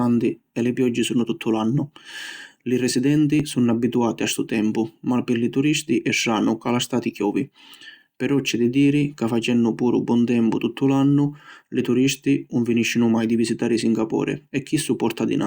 e li pioggi sunnu tuttu l’annu. Li residenti sunnu abbituati a ‘stu tempu ma pi li turisti è stranu ca la stati chiovi. Però c’è di diri ca facennu puru bon tempu tuttu l’annu, li turisti ‘un finiscinu mai di visitari Singapore e chissu porta dinari.